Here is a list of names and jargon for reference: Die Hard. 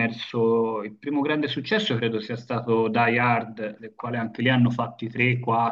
emerso, il primo grande successo credo sia stato Die Hard, del quale anche lì hanno fatti 3,